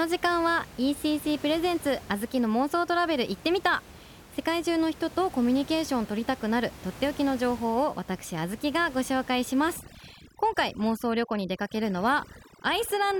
の時間は ECC プレゼンツあずきの妄想トラベル行ってみた世界中の人とコミュニケーションを取りたくなるとっておきの情報を私あずきがご紹介します今回妄想旅行に出かけるのはアイスラ